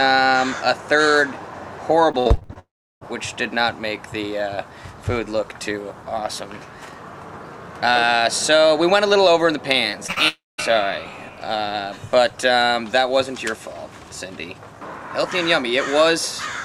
um, a third horrible which did not make the uh, food look too awesome. Uh, so we went a little over in the pans. Eh, sorry. Uh, but um, that wasn't your fault, Cindy. Healthy and yummy. It was,